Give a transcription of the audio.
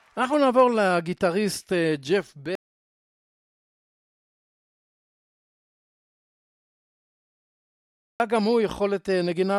אנחנו נעבור לגיטריסט אה, ג'ף בק, גם הוא יכולת אה, נגינה